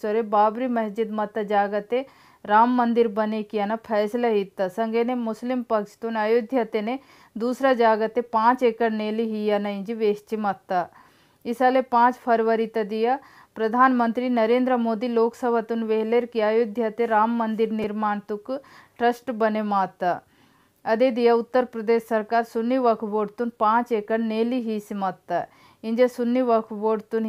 सोरे बाबरी मस्जिद मत जागते राम मंदिर बने किया फैसला संगे ने मुस्लिम पक्ष तो अयोध्या दूसरा जागते पाँच एकड़ नेली नहीं जी वेस्ट मत्ता इसाले पाँच फरवरी तदिया प्रधानमंत्री नरेंद्र मोदी लोकसभा तुन वेहलेर की अयोध्या राम मंदिर निर्माण तुक ट्रस्ट बने माता अदे दिया उत्तर प्रदेश सरकार सुन्नी वक्फ बोर्ड तुन पाँच एकड़ नेली से मत्ता इंजे सुन्नी वक्फ बोर्ड तुन